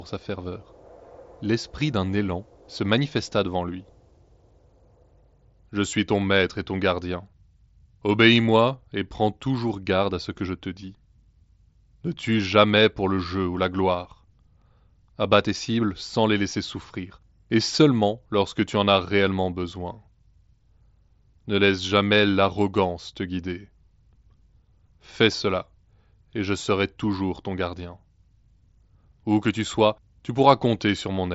sa ferveur. L'esprit d'un élan se manifesta devant lui. Je suis ton maître et ton gardien. Obéis-moi et prends toujours garde à ce que je te dis. Ne tue jamais pour le jeu ou la gloire abat tes cibles sans les laisser souffrir, et seulement lorsque tu en as réellement besoin. Ne laisse jamais l'arrogance te guider. Fais cela, et je serai toujours ton gardien. Où que tu sois, tu pourras compter sur mon